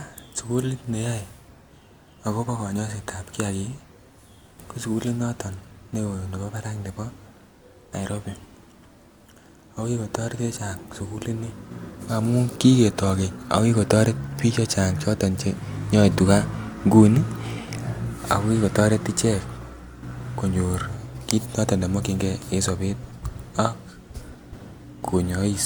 sukulit neyoe akobo konyoisetab kiagik ko sukulit noton ne oo nebo barak nebo Nairobi. Ako kigotoret chechang' sukulini amun kigetoo keny ako kikotoret biik chechang' choton che nyoe tuga ngunii akoi kikotoret ichek konyor kit noton ne mokyingee en sobet ak konyois